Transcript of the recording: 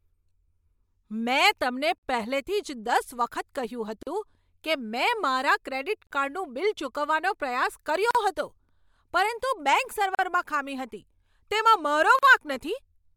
મેં તમને પહેલેથી જ દસ વખત કહ્યું હતું કે મેં મારા ક્રેડિટ કાર્ડનું બિલ ચૂકવવાનો પ્રયાસ કર્યો હતો, પરંતુ બેંક સર્વરમાં ખામી હતી. તેમાં મારો વાંક નથી!